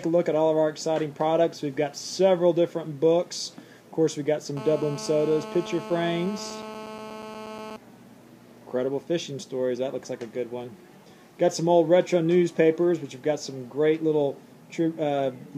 a look at all of our exciting products. We've got several different books. Of course, we've got some Dublin sodas, picture frames, incredible fishing stories. That looks like a good one. Got some old retro newspapers, which have got some great little uh,